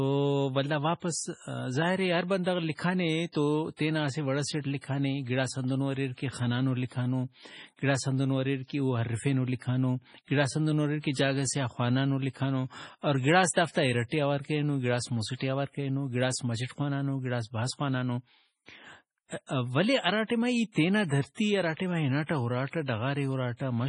ولدا واپس ظاہرے ہر بندغ لکھانے تو تینا اسہ وڑسیٹ لکھانے گڑاس ہندنو اریر کہ خنانو لکھانو گڑاس ہندنو اریر کہ ارفینو لکھانو گڑاس ہندنو اریر کہ جاگہ سے آ خوانانو لکھانو اور گڑاس دافتا اِرٹ ئے اوار کرینو گڑاس مُسٹ ئے اوار کرینو گڑاس مچٹ خوانانو گڑاس بھاز خوانانو ولے ہرا ٹائما ای تینا دھرتی ئے ہرا ٹائما ہناٹہ ہُراٹہ ڈغارے ہُراٹہ مَش